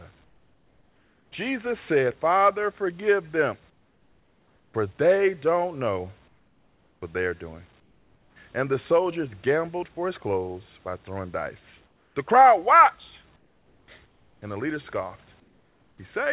left. Jesus said, Father, forgive them, for they don't know what they're doing. And the soldiers gambled for his clothes by throwing dice. The crowd watched and the leader scoffed. He saved